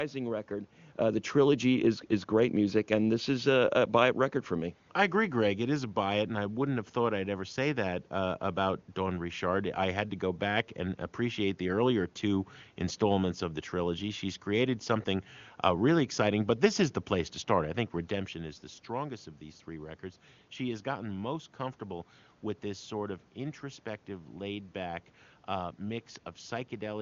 record. Uh, the trilogy is is great music, and this is a, a, buy it record for me. I agree, Greg. It is a buy it, and I wouldn't have thought I'd ever say that uh, about Dawn Richard. I had to go back and appreciate the earlier two installments of the trilogy. She's created something uh, really exciting, but this is the place to start. I think Redemption is the strongest of these three records. She has gotten most comfortable with this sort of introspective, laid back uh, mix of psychedelia,